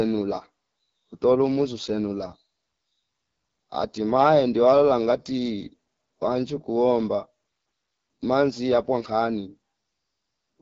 usenula utulo muzu senula atimae ndiwalo la ngati wanju kuomba manzi yampwa nkani